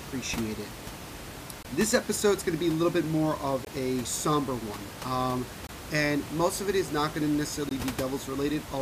appreciate it. This episode is going to be a little bit more of a somber one. Um, and most of it is not going to necessarily be Devils related,